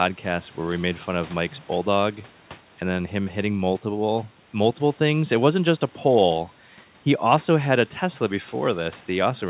podcast where we made fun of Mike's bulldog and then him hitting multiple multiple things. It wasn't just a pole. He also had a Tesla before this. That he also